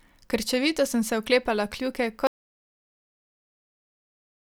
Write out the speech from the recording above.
Krčevito sem se oklepala kljuke,